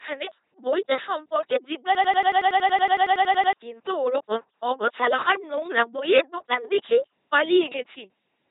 এখানে বইটা সম্পর্কে জিজ্ঞাসা কিন্তু ওরকম অগোছালো আর নোংরা বইয়ের দোকান দেখেই পালিয়ে গেছি।